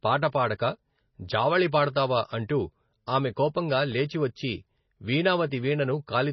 పాట పాడక జావళీ పాడతావా అంటూ ఆమె కోపంగా లేచివచ్చి వీణావతి వీణను కాలితో